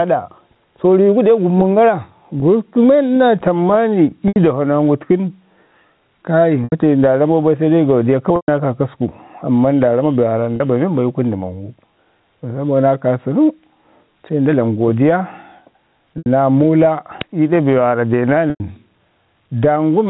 aɗa, so ruwi fu de gumbən gara. Gususku men ina tammani ii dava nan gu təku nən kai nda ramau bai se dai godiya kawai naa kaakasku amman nda rama be waarra nda ba men ii kunu dəman gu. To sabo naa kaasənu, se nda dlam godiya ii Muuda ii ɗa be waarra de na nən. Da ngum